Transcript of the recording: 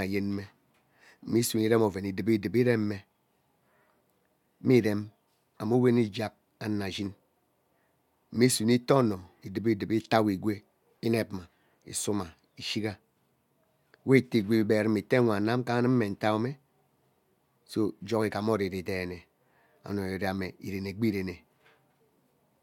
ayeme inesuu ireme oren dube dube irem mma mmerem anaowen ijack ano ashin mma isune itaa oono edube edube ita awo itawo egwee inepma isuma ishigha wo itaa egwee igbere mma wan mma aun ike anun mme atawo so jog igham oriri de ene and oriri ame irene gbaa irene